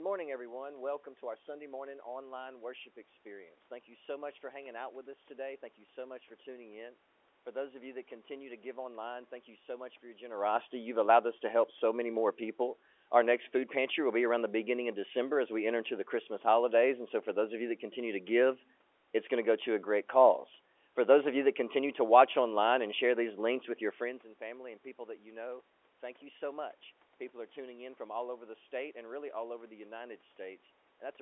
morning, everyone. Welcome to our Sunday morning online worship experience. Thank you so much for hanging out with us today. Thank you so much for tuning in. For those of you that continue to give online, thank you so much for your generosity. You've allowed us to help so many more people. Our next food pantry will be around the beginning of December as we enter into the Christmas holidays. And so, for those of you that continue to give, it's going to go to a great cause. For those of you that continue to watch online and share these links with your friends and family and people that you know, thank you so much. People are tuning in from all over the state and really all over the United States. And that's